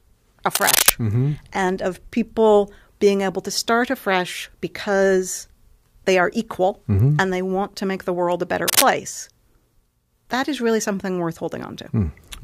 afresh mm-hmm. and of people being able to start afresh because they are equal mm-hmm. and they want to make the world a better place. That is really something worth holding on to. Mm.